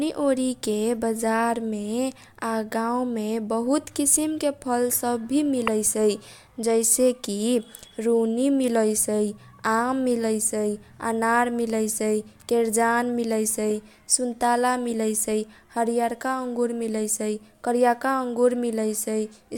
ओरी के बजार आ गाउँमे बहुत किसिमके फलसब भि मिलैसै जैसेकि रूनी, आम, आनार, केरजान, सुन्ताला, हरियरका अंगुर, करियाका अंगुर,